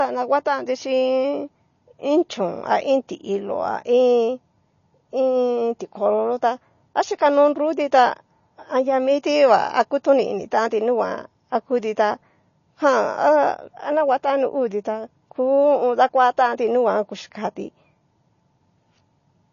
ta n ngutanti chin. iin chón a iin ti'ilo, a iin iin tikolo yo'o tá, axikano nruti tá, anriamiti va akutoni initanti a nrunguan, akuti tá jan anaguatán nru uu tí tá ku. dakuatanti nunguan kuchi kati.